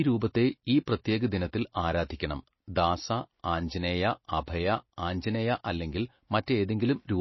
രൂപത്തെ ഈ പ്രത്യേക ദിനത്തിൽ ആരാധിക്കണം, ദാസ, ആഞ്ജനേയ, അഭയ, ആഞ്ജനേയ അല്ലെങ്കിൽ മറ്റേതെങ്കിലും